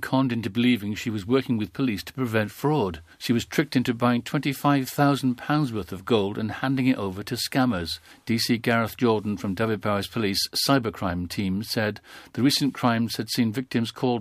conned into believing she was working with police to prevent fraud she was tricked into buying £25,000 worth of gold and handing it over to scammers. DC Gareth Jordan from Dyfed-Powys Police cybercrime team said the recent crimes had seen victims called